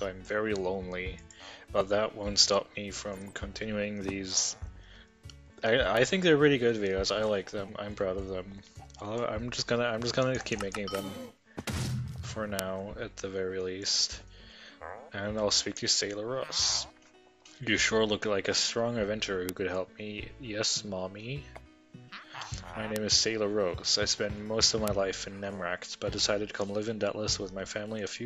I'm very lonely. But that won't stop me from continuing these... I, I think they're really good videos. I like them. I'm proud of them. i am just gonna I'm just gonna keep making them for now, at the very least. And I'll speak to Sailor Ross. You sure look like a strong adventurer who could help me. Yes, mommy. My name is Sailor Rose. I spent most of my life in Nemract, but decided to come live in Detlas with my family a few